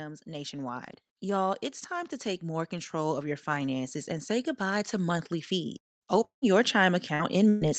nationwide. Y'all, it's time to take more control of your finances and say goodbye to monthly fees. Open your Chime account in minutes at